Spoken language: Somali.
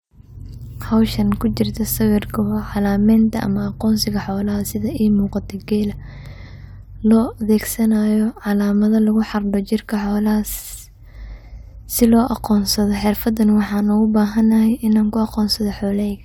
Howshan kujirta sawirka waa calamadenta ama aqoonsiga xoolaha sida ii muqata geela lo adeysananayo calamada lagu xaqda jirka xoolaha si loo aqoonada xirfadan waxaan ogu bahanahay inaan ku aqoonsado xoolaheyga.